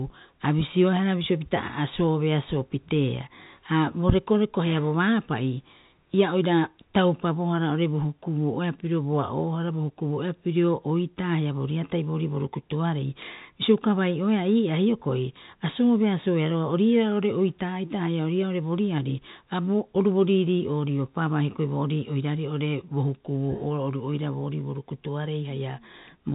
A bisioehara bisio pita asoobeasoo piteea. Ha bo rekoreko haia bo baapa'i ia oira taupabohara oo'ore bo hukubuu'oea pirio boa'oohara bo hukubuu'oea pirio oitaa hara boriatai boorii bo rukutuarei, bisio uka bai oea ii'aa hioko'i, a soobeesooea roga'a ori iiraa roari oitaa'ita haia ori ii'aa bo riari a bo a oru bo riirii'oo riopabaa hioko'i boorii oiraarei oo'ore bo hukubuu. boorii borukutuarei haia,